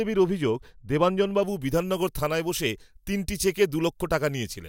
অভিযোগ, দেবাঞ্জনবাবু বিধাননগর থানায় বসে, তিনটি চেকে, দুলক্ষ টাকা নিয়েছিলেন